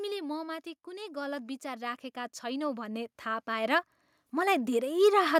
तिमीले ममाथि कुनै गलत विचार राखेका छैनौ भन्ने थाहा पाएर मलाई धेरै राहत